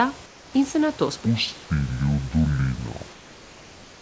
in se na to spustili v dolino.